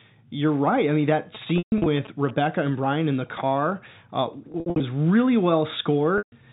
You're right. I mean, that scene with Rebecca and Brian in the car uh, was really well scored